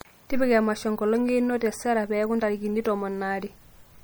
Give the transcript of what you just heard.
tipika emasho enkolong einoto e sarah peeku ntarikini tomon aare